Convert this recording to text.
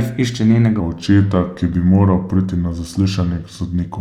išče njenega očeta, ki bi moral priti na zaslišanje k sodniku.